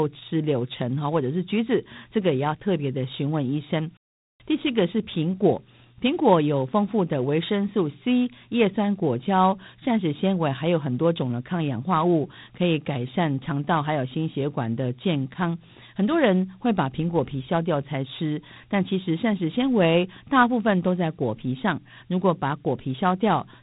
吃柳橙哈，或者是橘子，这个也要特别的询问医生。第七个是苹果，苹果有丰富的维生素 C、叶酸、果胶、膳食纤维，还有很多种的抗氧化物，可以改善肠道还有心血管的健康。很多人会把苹果皮削掉才吃，但其实膳食纤维大部分都在果皮上，如果把果皮削掉，